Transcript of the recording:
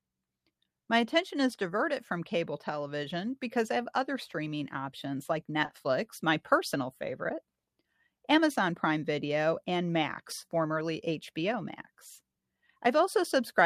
My attention is diverted from cable television because I have other streaming options like Netflix, my personal favorite, Amazon Prime Video, and Max, formerly HBO Max. I've also subscribed